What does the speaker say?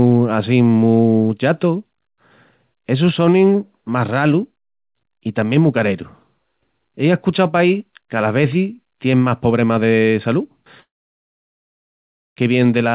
assín mu chatu. Essus sonin mas ralus i tamién mu carerus. Ei ascuchau paí que alas vezis tién mas pobremas de salú que vien dela